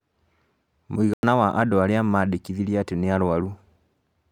mũigana wa andũ arĩa mandĩkithirie atĩ nĩ arwaru